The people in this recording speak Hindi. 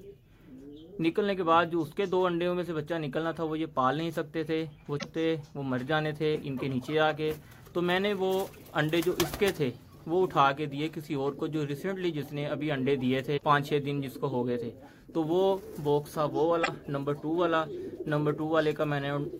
निकलने के बाद जो उसके दो अंडे में से बच्चा निकलना था वो ये पाल नहीं सकते थे वो होते वो मर जाने थे इनके नीचे आके तो मैंने वो अंडे जो इसके थे वो उठा के दिए किसी और को जो रिसेंटली जिसने अभी अंडे दिए थे पाँच छः दिन जिसको हो गए थे तो वो बॉक्स था वो वाला नंबर टू वाला नंबर टू वाले का मैंने